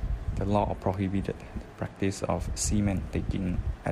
This law prohibited the practice of seamen taking